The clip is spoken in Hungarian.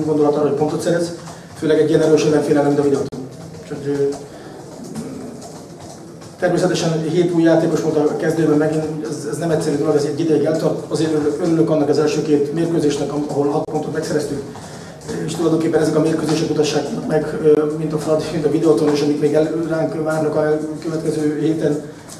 gondolhat arra, hogy pontot szerez, főleg egy ilyen erős ellenféle nem a Úgyhogy, természetesen hét új játékos volt a kezdőben, megint ez, ez nem egyszerű dolog, ez egy ideig eltart. Azért örülök annak az első két mérkőzésnek, ahol hat pontot megszereztük, és tulajdonképpen ezek a mérkőzések mutassák meg, mint a Fradi, mint a videótól, és amit még el, ránk várnak a következő héten,